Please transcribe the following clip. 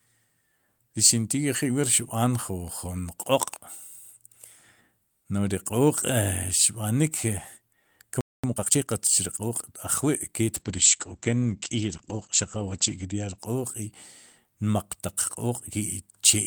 ri xin tiij iwir xb'an jun q'ooq'noj ri q'ooq'xb'anik, kum qaqche qatz ri q'ooq'ajwi' ketpli xk'oken k'iy ri q'ooq'xaq awa'chi' kiryaa ri q'ooq' nmaq taq q'ooq' ki'che'ir